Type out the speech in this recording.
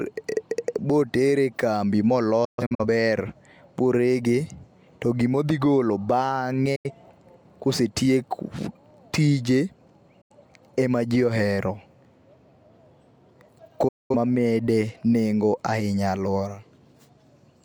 ,boter e kambi molose maber, morege to gima odhi golo baang'e kosetiek tije ema jii ohero. Koro ema mede nengo ahinya e aluora